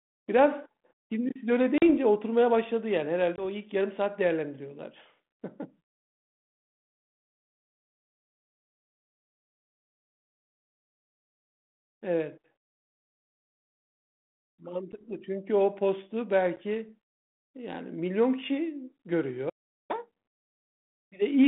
Biraz şimdi siz öyle deyince oturmaya başladı yani. Herhalde o ilk yarım saat değerlendiriyorlar. Evet. Mantıklı. Çünkü o postu belki yani milyon kişi görüyor. Bir de ilk